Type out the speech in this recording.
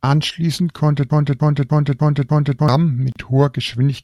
Anschließend konnte Programm mit hoher Geschwindigkeit